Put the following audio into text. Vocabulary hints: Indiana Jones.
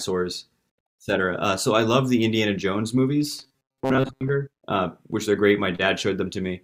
dinosaurs, etc. Uh, so I love the Indiana Jones movies when I was younger, uh, which they're great. My dad showed them to me,